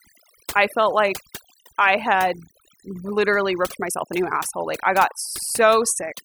I felt like I had literally ripped myself a new asshole. Like I got so sick,